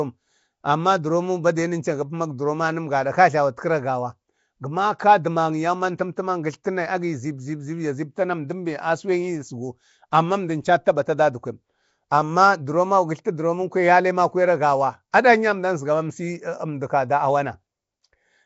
amma durom baden encaga pumak duromnen gada kajlawara gawa, gumaka dumin tumtuman gitltuna agi zip zip ya ziptana emdun a suwun ezgo, amma emdi cattan bata dadgum amma duromau gitltu duromen kwaya yalema kwira gawa adan ye emdan esgo emsi emdi kada a wana